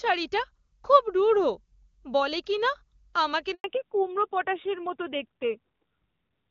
কর্মচারীটা খুব রূঢ়। বলে কিনা, আমাকে নাকি কুমড়োপটাশের মতো দেখতে!